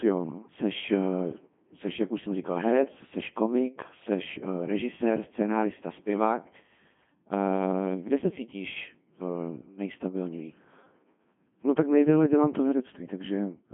jo, no. Seš, eh, seš, jak už jsem říkal, herec, seš komik, seš eh, režisér, scénárista, zpěvák. Eh, kde se cítíš nejstabilněji? No tak nejdéle dělám to herectví, takže